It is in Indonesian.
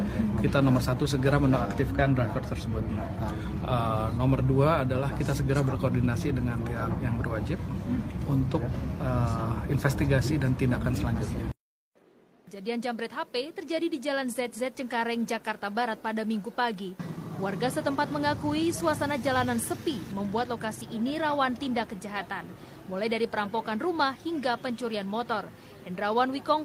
kita nomor satu segera menonaktifkan driver tersebut. Uh, nomor dua adalah kita segera berkoordinasi dengan pihak yang berwajib untuk uh, investigasi dan tindakan selanjutnya. Kejadian jambret HP terjadi di Jalan ZZ Cengkareng, Jakarta Barat pada minggu pagi. Warga setempat mengakui suasana jalanan sepi membuat lokasi ini rawan tindak kejahatan, mulai dari perampokan rumah hingga pencurian motor. Hendrawan Wikongko,